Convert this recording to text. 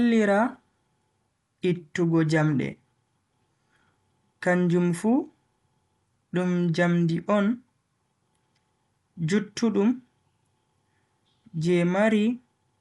vallira ittugo jamde. Kanjum fu dum jamdi on juttudum je mari